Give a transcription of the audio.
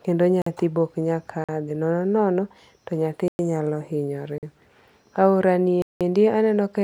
Kendo nyathi bende ok nyal kadho to nono nono to nyathi nyalo hinyore. Aora niendi aneno ka